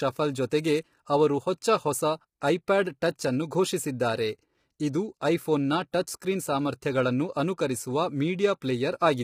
shuffle ಜೊತೆಗೆ, ಅವರು ಹೊಚ್ಚ ಹೊಸ ಐಪಾಡ್ ಟಚ್ ಅನ್ನು ಘೋಷಿಸಿದ್ದಾರೆ, ಇದು ಐಫೋನ್ನ ಟಚ್ ಸ್ಕ್ರೀನ್ ಸಾಮರ್ಥ್ಯಗಳನ್ನು ಅನುಕರಿಸುವ ಮೀಡಿಯಾ ಪ್ಲೇಯರ್